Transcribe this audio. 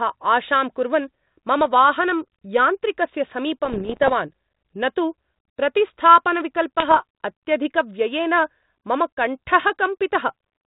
आशां कुर्वन् मम वाहनम् यान्त्रिकस्य समीपं नीतवान्, न तु प्रतिस्थापनविकल्पः अत्यधिकव्ययेन मम कण्ठः कम्पितः!